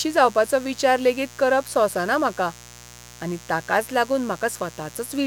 जावपाचो विचार लेगीत करप सोंसना म्हाका आनी ताकाच लागून म्हाका स्वताचोच वीट